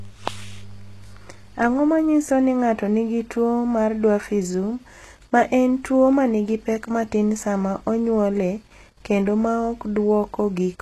"Ang’o ma nyiso ni ng’ato nigi tuwo mar Dwarfism, ma en tuwo ma nigi pek matin sama onyuole kendo ma ok dwoko gik